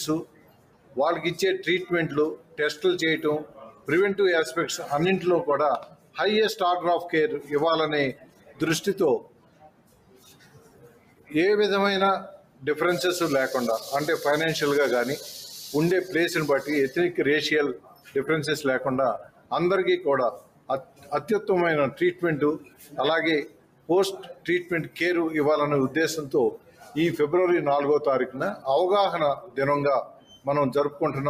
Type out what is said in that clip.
వాళ్ళకి ఇచ్చే ట్రీట్మెంట్లు టెస్టులు చేయటం ప్రివెంటివ్ ఆస్పెక్ట్స్ అన్నింటిలో కూడా హైయెస్ట్ ఆర్డర్ ఆఫ్ కేర్ ఇవ్వాలనే దృష్టితో ఏ విధమైన డిఫరెన్సెస్ లేకుండా అంటే ఫైనాన్షియల్గా కానీ ఉండే ప్లేస్ని బట్టి ఎథనిక్ రేషియల్ డిఫరెన్సెస్ లేకుండా అందరికీ కూడా అత్యుత్తమైన ట్రీట్మెంటు అలాగే పోస్ట్ ట్రీట్మెంట్ కేరు ఇవ్వాలనే ఉద్దేశంతో ఈ ఫిబ్రవరి నాలుగో తారీఖున అవగాహన దినంగా మనం జరుపుకుంటున్నాం